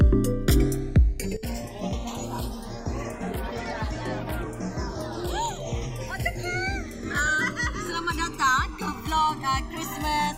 datang ke vlog uh, Christmas